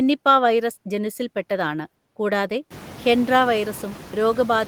henipavirus ജനുസ്സിൽ പെട്ടതാണ്, കൂടാതെ ഹെൻഡ്ര വൈറസും രോഗബാധയ്ക്ക്